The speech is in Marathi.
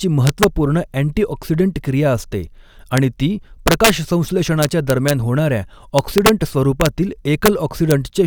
महत्त्वपूर्ण अँटी ऑक्सिडंट क्रिया असते आणि ती प्रकाश संश्लेषणाच्या दरम्यान होणाऱ्या ऑक्सिडंट स्वरूपातील एकल ऑक्सिडंटचे